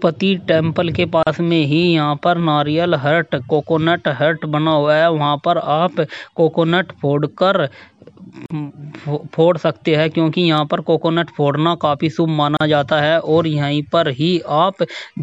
Tirupati temple के पास में ही यहाँ पर नारियल हर्ट कोकोनट हर्ट बना हुआ है वहाँ पर आप कोकोनट फोड़ कर फोड़ सकते हैं क्योंकि यहाँ पर कोकोनट फोड़ना काफ़ी शुभ माना जाता है और यहीं पर ही आप